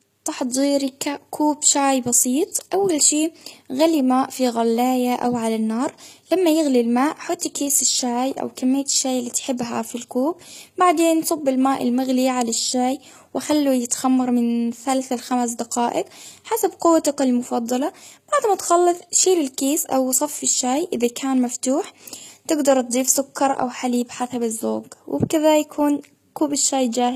تحضيري كوب شاي بسيط. ،أول شي غلي ماء في غلاية أو على النار، ثم يغلي الماء حطي كيس الشاي أو كمية الشاي اللي بتحبها في الكوب، بعدين صب الماء المغلي على الشاي، وخله يتخمر من ثلاثة لخمس دقائق حسب قوته المفضلة، بعد ما تخلص شيل الكيس أو صفي الشاي إذا كان مفتوح تقدر تضيف سكر ،أو حليب حسب الذوق وبكذا يكون كوب الشاي